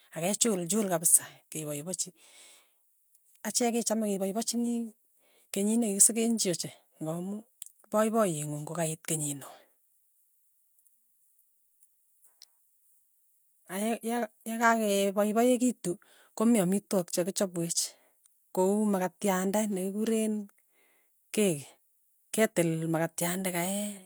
akechulchul kapisa kepaipachi, achek kechame kepaipachini kenyi nekikisiken chii ochei, ng'amu poipoyeng'ung kokaiit kenyinoee, aye yaka yakakepaipaekitu komi amitwokik che kakichapwech, ko uu makatyande ne kikuren keki, ketil makatyande kei